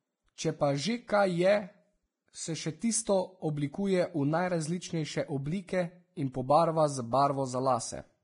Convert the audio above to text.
Če pa že kaj je, se še tisto oblikuje v najrazličnejše oblike in pobarva z barvo za lase.